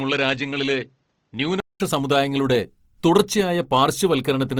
രാജ്യങ്ങളിലെ ന്യൂനപക്ഷ സമുദായങ്ങളുടെ തുടർച്ചയായ പാർശ്വവൽക്കരണത്തിന്